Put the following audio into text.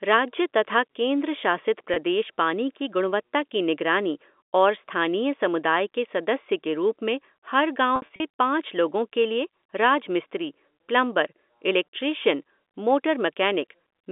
राज्य तथा केंद्र शासित प्रदेश पानी की गुणवत्ता की निगरानी और स्थानीय समुदाय के सदस्य के रूप में हर गाओ से पाँच लोगों के लिए राजमिस्त्री, प्लंबर, इलेक्ट्रीशियन, मोटर मकैनिक,